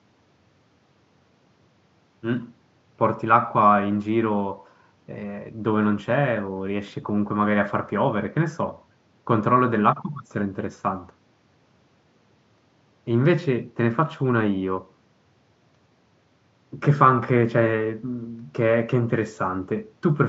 Mm. Porti l'acqua in giro eh, dove non c'è o riesci comunque magari a far piovere, che ne so. Il controllo dell'acqua può essere interessante. E invece te ne faccio una io, che fa anche, cioè, mm, che è, che è interessante. Tu